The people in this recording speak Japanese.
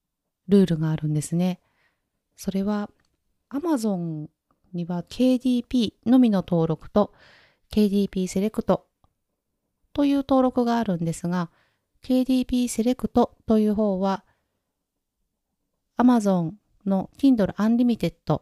ルールがあるんですね。それは Amazon には KDP のみの登録と KDP セレクトという登録があるんですが KDP セレクトという方は Amazon の Kindle Unlimited